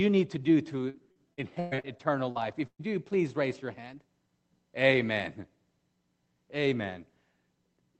need to do to inherit eternal life? If you do, please raise your hand. Amen. Amen.